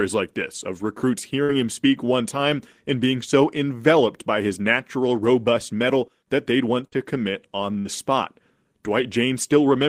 like this of recruits hearing him speak one time and being so enveloped by his natural, robust metal that they'd want to commit on the spot. Dwight Jaynes still